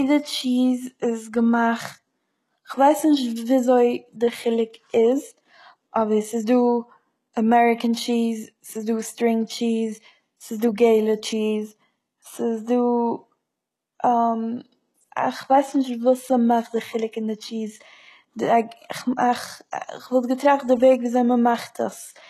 טשיז איז געמאכט- כ'ווייס נישט ווי אזוי די חילוק איז, אבער ס'איז דא אמעריקען טשיז, ס'איז דא סטרינג טשיז, ס'איז דא געלע טשיז, ס'איז דא איך ווייס נישט וואס ס'מאכט די חילוק אין די טשיז, די- איך מאך- איך וואלט געטראכט די וועג ווי אזוי מ'מאכט עס,